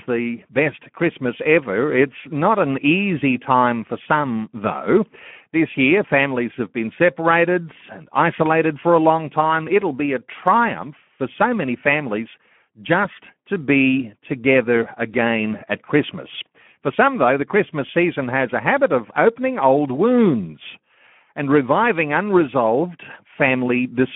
the best Christmas ever. It's not an easy time for some, though. This year, families have been separated and isolated for a long time. It'll be a triumph for so many families just to be together again at Christmas. For some, though, the Christmas season has a habit of opening old wounds and reviving unresolved family